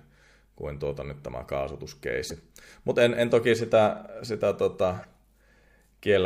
kuin tuota, nyt tämä kaasutuskeissi. Mutta en, en toki sitä, sitä tota, kiellä,